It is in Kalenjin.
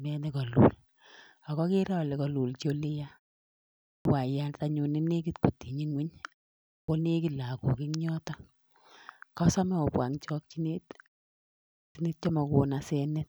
ne kalul. Ago ogere ole kolulchi ole yaa. wayat anyun ne negit kotiny ngweny ago negit lagok en yoto, kosome obwan en chokinet asikityo komakon hasenet."